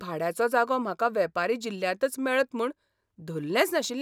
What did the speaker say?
भाड्याचो जागो म्हाका वेपारी जिल्ल्यांतच मेळत म्हूण धल्लेंच नाशिल्लें